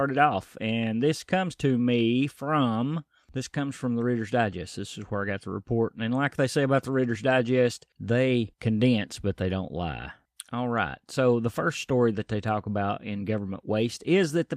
it off, and this comes to me from. This comes from the Reader's Digest. This is where I got the report. And like they say about the Reader's Digest, they condense, but they don't lie. All right. So the first story that they talk about in government waste is that the